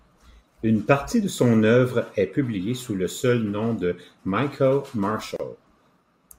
Une partie de son œuvre est publiée sous le seul nom de Michael Marshall.